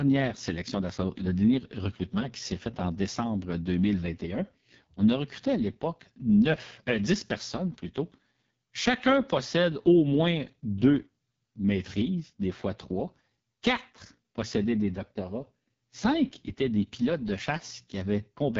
dernière sélection, le dernier recrutement qui s'est fait en décembre 2021, on a recruté à l'époque 9, 10 euh, personnes plutôt. Chacun possède au moins deux maîtrises, des fois trois. Quatre possédaient des doctorats. Cinq étaient des pilotes de chasse qui avaient combattu,